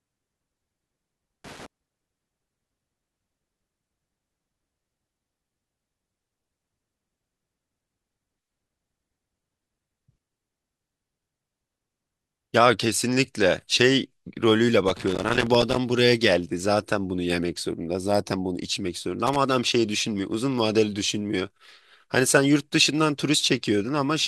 Ya kesinlikle şey rolüyle bakıyorlar. Hani bu adam buraya geldi. Zaten bunu yemek zorunda. Zaten bunu içmek zorunda. Ama adam şey düşünmüyor. Uzun vadeli düşünmüyor. Hani sen yurt dışından turist çekiyordun ama